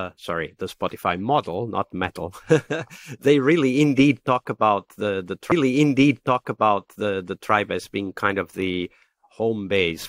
sorry, the Spotify model, not metal, they really indeed talk about the the tribe as being kind of the home base